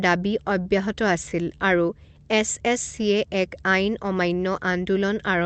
দাবী অব্যাহত আছিল আৰু এছ এছ চিয়ে এক আইন অমান্য আন্দোলন